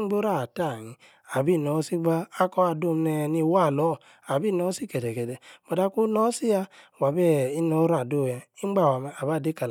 aki-ingboru-atanyi. abi-nor-isi-gbaah. akwan-dome. neeh ni-walor. abi-nor-si kete-keteh. but akun. nor-si-yah. wabeeh inor-ror adoyah ngbafwe-ameh aba-dei